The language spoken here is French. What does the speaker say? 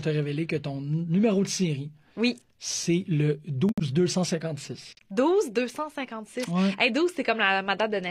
te révéler que ton numéro de série, oui. C'est le 12 256. 12 256. 12 c'est comme ma date de